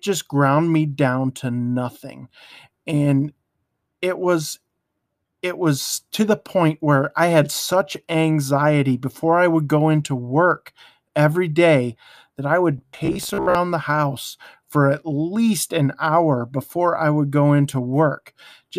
just ground me down to nothing. And it was it was to the point where I had such anxiety before I would go into work every day that I would pace around the house for at least an hour before I would go into work